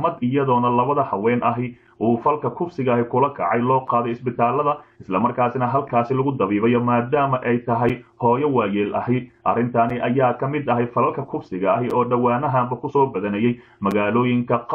iyadoona labada haween ahi uu falka kufsigaahi kula kacay loo qaaday isbitaalada islamarkaasina halkaasi lagu dabiibayo maadaama ay tahay hooyo waayeel ahi arrintaani ayaa ka mid ahay falalka kufsiga ahi oo dhowaanahanba kusoo soo badanayey magaalooyinka